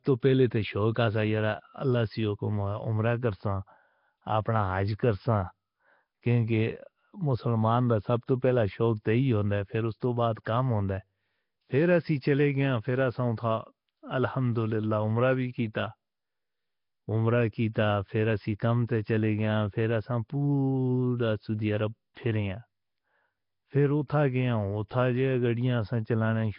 تو پہلے تھے شو کا سائرہ اللہ سیوں کو عمرہ کر ساں اپنا حج کر ساں کیوں کہ مسلمان سب تو پہلا شوک تئی ہونے پھر اُس دے بعد کام ہونے پھر ایسے ہی چلے گئے۔ پھر ایسا اُٹھا الحمداللہ عمرہ بھی گیا۔ عمرہ کیہا پھر ستم تو چلے گیا پھر آسام پھول دے سدی عرب پھرایا پھر اُٹھا گیا اوہ اُٹھا گیا گھڑیاں سے چلانا